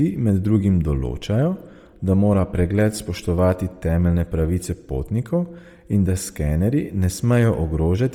med drugim določajo, da mora pregled spoštovati temeljne pravice potnikov in da skenerji ne smejo ogrožati